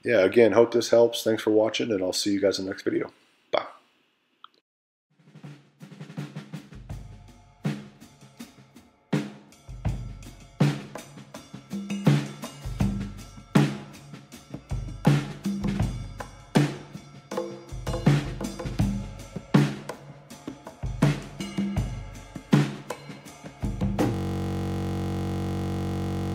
yeah, again, hope this helps. Thanks for watching and I'll see you guys in the next video.